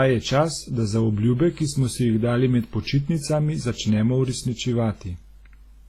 je čas, da zaobljube, ki smo si jih dali med počitnicami, začnemo uresničevati.